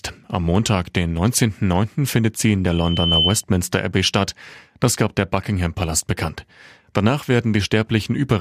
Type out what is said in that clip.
Am Montag, den 19.09., findet sie in der Londoner Westminster Abbey statt. Das gab der Buckingham Palast bekannt. Danach werden die sterblichen